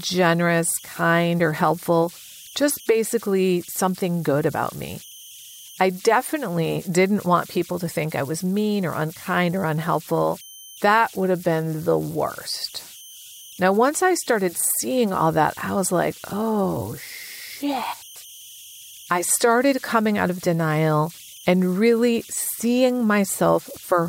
generous, kind, or helpful, just basically something good about me. I definitely didn't want people to think I was mean or unkind or unhelpful. That would have been the worst. Now, once I started seeing all that, I was like, oh shit. I started coming out of denial and really seeing myself for